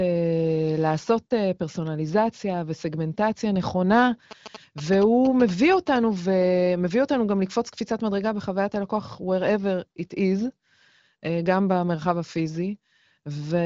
לעשות אה, פרסונליזציה וסגמנטציה נכונה, והוא מביא אותנו, ומביא אותנו גם לקפוץ קפיצת מדרגה בחוויית הלקוח wherever it is, גם במרחב הפיזי.